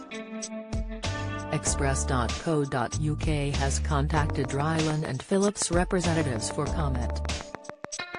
Express.co.uk has contacted Rylan and Phillips representatives for comment.